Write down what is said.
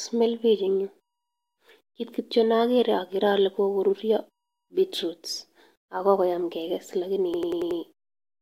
mil piki n yu kit kitcho nakere akere ale kokururyo beetroots akokoyam kekes lakini